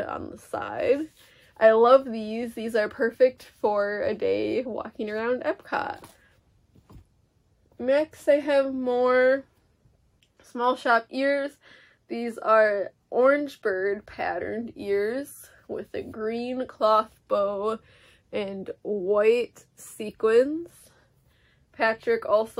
on the side. I love these. These are perfect for a day walking around Epcot. Next, I have more small shop ears. These are orange bird patterned ears with a green cloth bow and white sequins. Patrick also